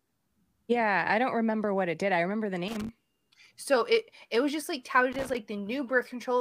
Yeah, I don't remember what it did. I remember the name. So it it was just like touted as like the new birth control,